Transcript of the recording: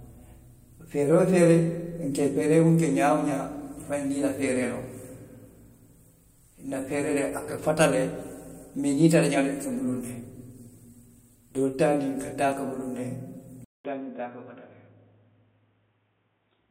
feeree feeree nke feeree munna ňaa woo ňaa, i fanaŋ niŋ i la feeree loŋ. nna feere, a ka fata le. mee niŋ i taata ňaati, i ka muluŋ ne. Doolu taa ka muluŋ ne. dollu taa niŋ ňiŋ doolu ka fata le.